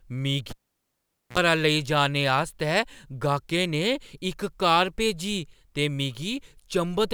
मिगी घरा लेई जाने आस्तै गाह्‌कै ने इक कार भेजी ते मिगी चंभत